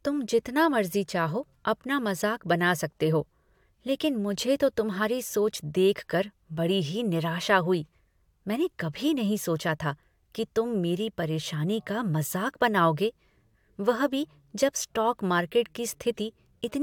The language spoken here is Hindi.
तुम जितना मर्ज़ी चाहो अपना मज़ाक बना सकते हो, लेकिन मुझे तो तुम्हारी सोच देखकर बड़ी ही निराशा हुई, मैंने कभी नहीं सोचा था कि तुम मेरी परेशानी का मज़ाक बनाओगे, वह भी जब स्टॉक मार्केट की स्थिति इतनी